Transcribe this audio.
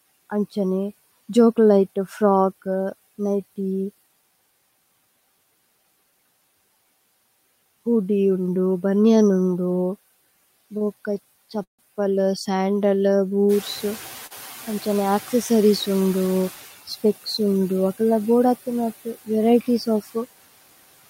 അന്ഛേ ജോകുലേഗേ frock. Nightie hoodie ഉന്ദു ബുന്യന് ഉന്ദു ബോക ഛപ്പല്। സന്ദല് ബൂത്സ് അന്ഛേ അച്ചേസോരിഏസ് ഉന്ദു സ്പേച്സ്। ഉന്ദു അക്കല ബോദഥിനഥ് വരിഏതിഏസ് ഓഫ്